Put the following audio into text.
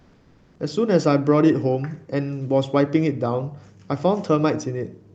as soon as I brought it home and was wiping it down I found termites in it